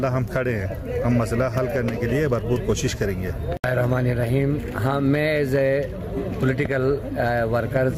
हम खड़े हैं हम मसला हल करने के लिए भरपूर कोशिश करेंगे रहमान रहीम हाँ मैं एज ए पोलिटिकल वर्कर्स